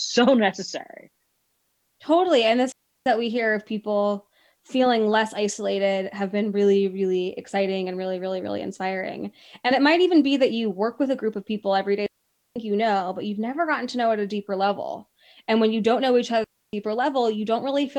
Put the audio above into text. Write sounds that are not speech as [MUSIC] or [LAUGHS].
[LAUGHS] necessary. Totally. And the that we hear of people feeling less isolated have been really, really exciting and really, really, really inspiring. And it might even be that you work with a group of people every day you know, but you've never gotten to know at a deeper level. And when you don't know each other deeper level, you don't really feel